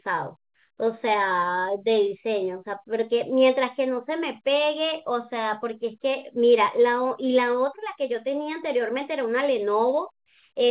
pesado, o sea, de diseño, o sea, porque mientras que no se me pegue, o sea, porque es que, mira, la, o- y la otra, la que yo tenía anteriormente era una Lenovo,